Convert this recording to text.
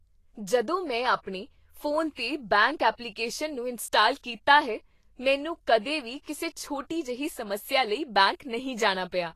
ਜਦੋਂ ਤੋਂ ਮੈਂ ਆਪਣੇ ਫੋਨ 'ਤੇ ਬੈਂਕ ਐਪਲੀਕੇਸ਼ਨ ਨੂੰ ਇੰਸਟਾਲ ਕੀਤਾ ਹੈ, ਮੈਨੂੰ ਕਦੇ ਵੀ ਕਿਸੇ ਛੋਟੀ ਜਿਹੀ ਸਮੱਸਿਆ ਲਈ ਬੈਂਕ ਨਹੀਂ ਜਾਣਾ ਪਿਆ।